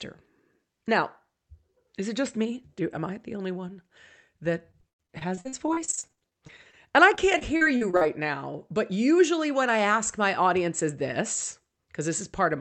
Now, is it just me? Do am I the only one that has this voice? And I can't hear you right now, but usually when I ask my audiences this, because this is part of